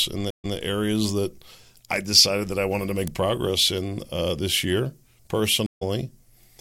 in the areas that I decided that I wanted to make progress in uh, this year, personally.